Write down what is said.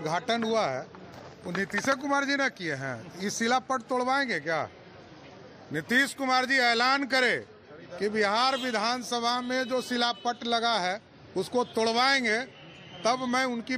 उद्घाटन हुआ है वो नीतीश कुमार जी ने किए हैं इस शिला पट तोड़वाएंगे क्या नीतीश कुमार जी ऐलान करे कि बिहार विधानसभा में जो शिलापट लगा है उसको तोड़वाएंगे तब मैं उनकी